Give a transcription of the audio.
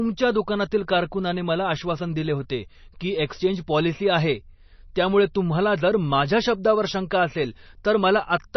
तुमच्या दुकानातील कारकूनाने मला आश्वासन दिले होते की एक्सचेंज पॉलिसी आहे, त्यामुळे तुम्हाला जर माझ्या शब्दावर शंका असेल, तर मला आत्ताच